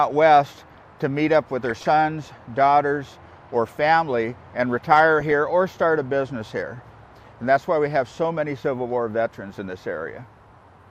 out west to meet up with their sons, daughters, or family and retire here or start a business here. And that's why we have so many Civil War veterans in this area.